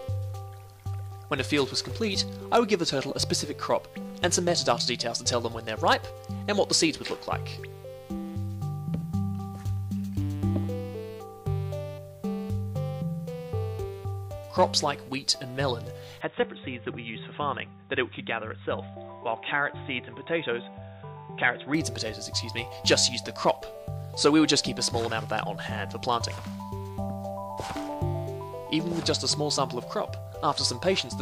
When a field was complete, I would give the turtle a specific crop and some metadata details to tell them when they're ripe and what the seeds would look like. crops like wheat and melon had separate seeds that we used for farming, that it could gather itself, while carrots, seeds, and potatoes, carrots, reeds, and potatoes, excuse me, just used the crop. So we would just keep a small amount of that on hand for planting. Even with just a small sample of crop, after some patience, the